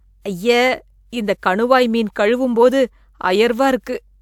ஐய! இந்த கணுவாய் மீன் கழுவும்போது ஐயர்வா இருக்கு.